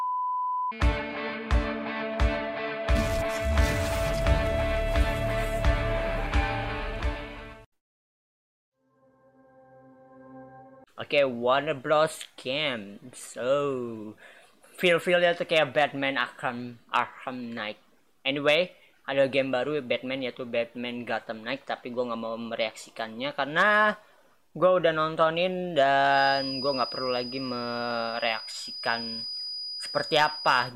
Warner Bros. game. So, oh. feel feel ya tuh kayak Batman Arkham Arkham Knight. Anyway, ada game baru Batman yaitu Batman Gotham Knight tapi gue nggak mau mereaksikannya karena gue udah nontonin dan gue nggak perlu lagi mereaksikan seperti apa